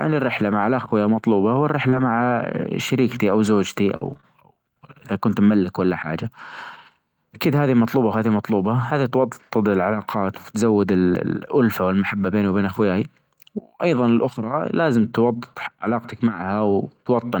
يعني الرحلة مع الأخوية مطلوبة والرحلة مع شريكتي أو زوجتي أو-أو إذا كنت مملك ولا حاجة أكيد هذي مطلوبة وهذي مطلوبة، هذي توطد العلاقات وتزود ال-ال-الألفة والمحبة بيني وبين أخوياي وأيظا الأخرى لازم توطد علاقتك معها وتوطن